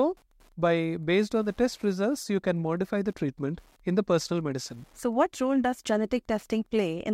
by based on the test results, you can modify the treatment in the personal medicine. So, what role does genetic testing play